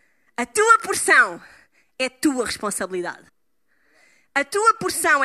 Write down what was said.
A tua porção é tua responsabilidade. A tua porção